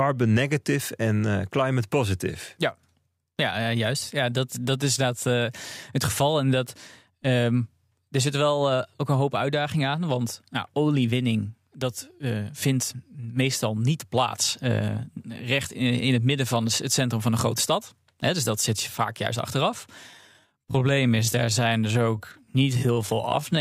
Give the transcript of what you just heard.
carbon negative en eh, climate positive. Ja, ja juist. Ja, dat, dat is inderdaad eh, het geval. En dat. Ehm, er zit wel eh, ook een hoop uitdaging aan, want nou, oliewinning dat eh, vindt meestal niet plaats. Eh, recht in, het midden van het centrum van een grote stad. dus dat zit je vaak juist achteraf. Probleem is, daar zijn dus ook niet heel veel